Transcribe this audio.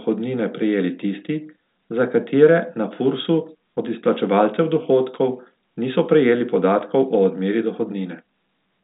dohodnine prejeli tisti, za katere na Fursu od izplačevalcev dohodkov niso prejeli podatkov o odmeri dohodnine.